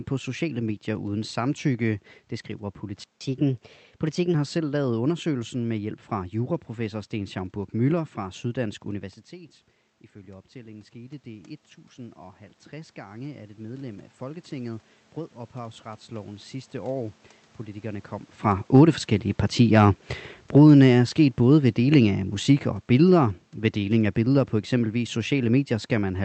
på sociale medier uden samtykke, det skriver politikken. Politikken har selv lavet undersøgelsen med hjælp fra juraprofessor Sten Schamburg Møller fra Syddansk Universitet. Ifølge optællingen skete det 1050 gange, at et medlem af Folketinget brød ophavsretsloven sidste år. Politikerne kom fra otte forskellige partier. Brudene er sket både ved deling af musik og billeder. Ved deling af billeder på eksempelvis sociale medier skal man have lov